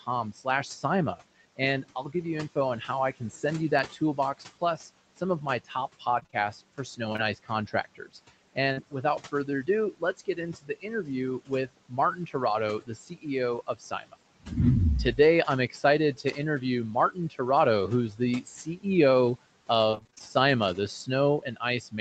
slash Sima and I'll give you info on how I can send you that toolbox plus some of my top podcasts for snow and ice contractors. And without further ado, let's get into the interview with Martin Tirado, the CEO of Sima. Today, I'm excited to interview Martin Tirado, who's the CEO of SIMA, the Snow and Ice Management